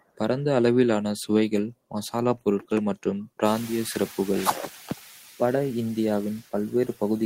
பரந்த அளவிலான சுவைகள், மசாலாப் பொருட்கள் மற்றும் பிராந்திய சிறப்புகள். இந்தியாவின் பல்வேறு